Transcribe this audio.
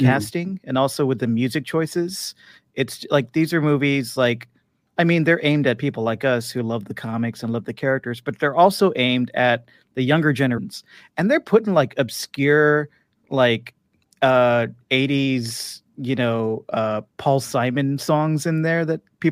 mm. casting and also with the music choices. It's like these are movies like I mean, they're aimed at people like us who love the comics and love the characters, but they're also aimed at the younger generations. And they're putting like obscure, like uh 80s, you know, uh Paul Simon songs in there that people